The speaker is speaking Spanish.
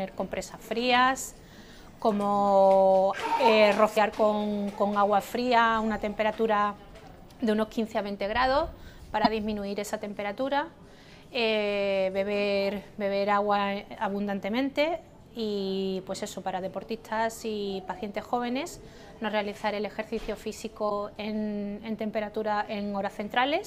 compresas frías, como eh, rociar con, agua fría a una temperatura de unos 15 a 20 grados para disminuir esa temperatura, eh, beber, agua abundantemente y pues eso, para deportistas y pacientes jóvenes, no realizar el ejercicio físico en, en temperatura en horas centrales,